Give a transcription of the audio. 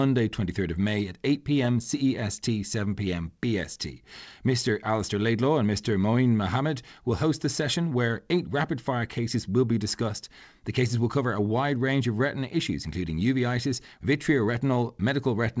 Monday, 23rd of May at 8 pm CEST, 7 pm BST. Mr. Alistair Laidlaw and Mr. Moin Mohammed will host the session where eight rapid fire cases will be discussed. The cases will cover a wide range of retina issues, including uveitis, vitreoretinal, medical retina,